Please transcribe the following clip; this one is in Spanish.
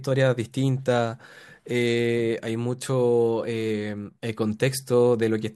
historias distintas, eh, hay mucho em, eh, contexto de lo que está